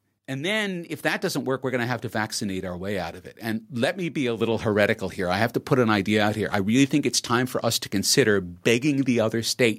And then, if that doesn't work, we're going to have to vaccinate our way out of it. And let me be a little heretical here. I have to put an idea out here. I really think it's time for us to consider begging the other states